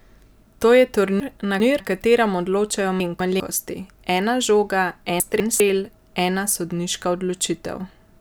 To je turnir, na katerem odločajo malenkosti, ena žoga, en strel, ena sodniška odločitev ...